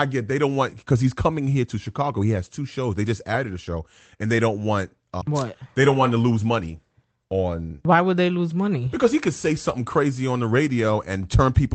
get they don't want because he's coming here to Chicago. He has two shows. They just added a show, and they don't want what they don't want to lose money on. Why would they lose money? Because he could say something crazy on the radio and turn people